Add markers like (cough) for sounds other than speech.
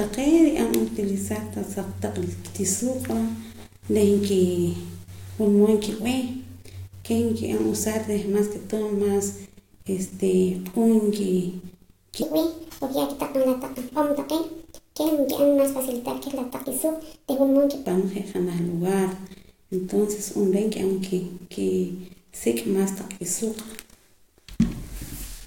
taqee' nri'an utilizar (unintelligible) taq kisuuq' va reh nki wulmood nkib'ee keh nki'an usar reh maas ke todo reh maas (hesitation) q'uun kib'ee porke ya taq taq om taqee' keh nki'an maas facilitar taq kisuuq' reh wula mood nkipana reh janaj lugar entonces ru'uum re' nki ki nkisik' maas taq kisuusq' (noise)